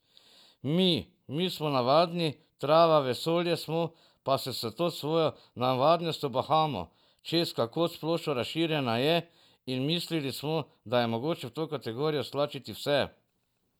Mi, mi smo navadni, trava vesolja smo, pa se s to svojo navadnostjo bahamo, češ kako splošno razširjena je, in mislili smo, da je mogoče v to kategorijo stlačiti vse.